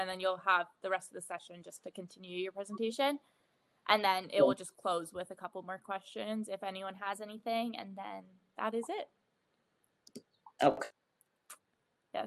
and then you'll have the rest of the session just to continue your presentation and then it yeah. will just close with a couple more questions if anyone has anything and then that is it okay